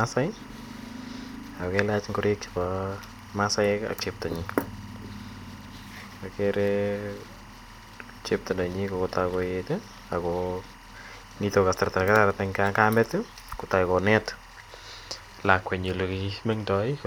masaai ak kalaach ingoroik chebo masaek iih ak cheptonyin um ogeere chepto nenyin kotok koeet iih agoo nitoon koo kasarta negararan en kameet iih kotoi koneet lakweet nyin olegimengdoi